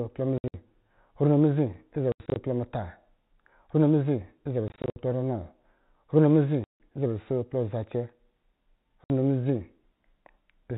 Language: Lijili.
plɔ mizi, runo mizi ɔsɔ̄ zabɛ asoo plɔ muta, runo mizi ɔsɔ̄ zabɛ asoo plɔ runɔ, runo mizi ɔsɔ̄ zabɛ asoo plɔ zacɛ, runo mizi ɔsɔ̄